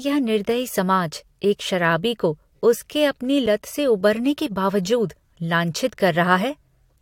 यह निर्दयी समाज एक शराबी को, उसके अपनी लत से उबरने के बावजूद, लांछित कर रहा है,